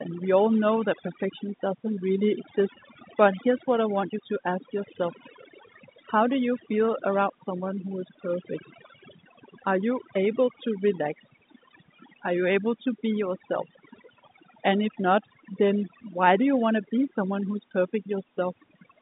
and we all know that perfection doesn't really exist, but here's what I want you to ask yourself How do you feel around someone who is perfect? Are you able to relax? Are you able to be yourself? And if not, then why do you want to be someone who's perfect yourself?